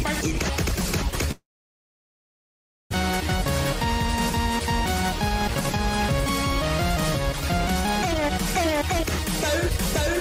Bye.